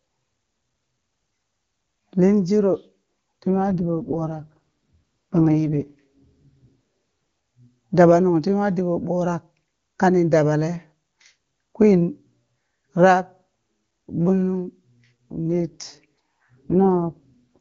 lin jero ti nwa diɓo ɓurak bang yiɓe, daba nung ti nwa diɓo burak kaning dabale, kwin, rab, gbunung, net, nub,